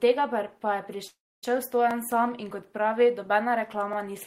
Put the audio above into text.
tega pa je prišel Stojan sam, in kot pravi, nobena reklama ni